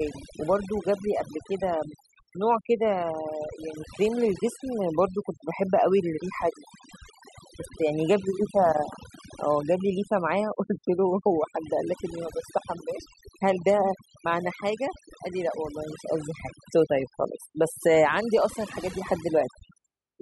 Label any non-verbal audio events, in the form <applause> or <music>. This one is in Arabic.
لي وبرضو جاب لي قبل كده نوع كده يعني كريم للجسم برضو كنت بحب قوي الريحه دي بس يعني جاب لي ريحه اه جاب لي ليفه معايا <laughs> قلت له هو حد قال لك اني ما بستحماش هل ده معنى حاجه قال لي لا والله مش قصدي حاجه قلت له طيب خلاص بس آه، عندي اصلا الحاجات دي لحد دلوقتي